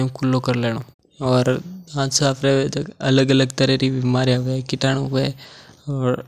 ही कुल्ला करना।